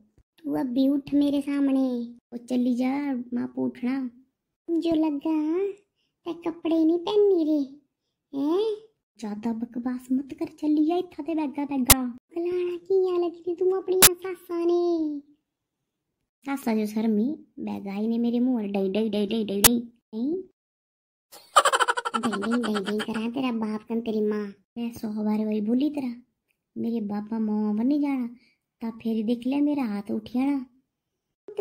तू अब भी उठ मेरे सामने और चली जा माँ पूछना जो लगा ते कपड़े नहीं पहनी रे हैं ज्यादा बकवास मत कर चली इत्था इतना बैगा बैगा गलाना की तू अपनी सासा ने सासा जो मी बैगा ही ने मेरे मुंह डई डई डई डई डई डई डई डई डई करा तेरा बाप कन तेरी माँ मैं सौ बार वही बोली तेरा मेरे माँ जाना ता फिर देख ले मेरा हाथ उठी